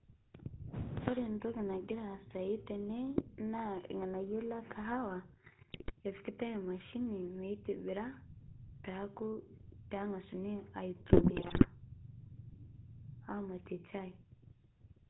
Kore ntoki nagira aisayu tene naa lng'anaiyo le kawaha epikitai emashinii meitibiraa pee aaku pee ng'ashuni aitumia amatiee chai.